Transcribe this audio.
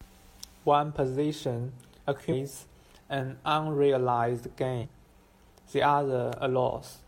One position accumulates an unrealized gain, the other a loss.